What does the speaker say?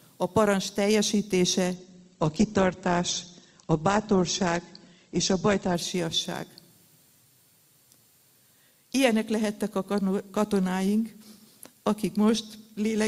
A parancs teljesítése, a kitartás, a bátorság és a bajtársiasság. Ilyenek lehettek a katonáink, akik most